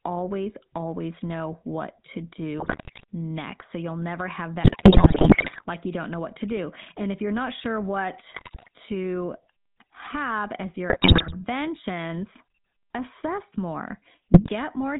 always, always know what to do next. So you'll never have that feeling like you don't know what to do. And if you're not sure what to have as your interventions, assess more, get more